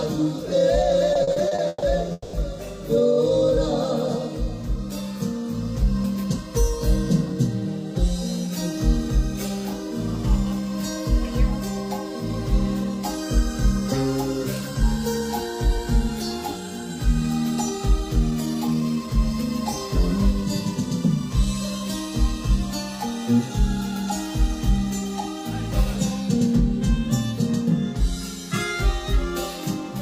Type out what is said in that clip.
Thank you.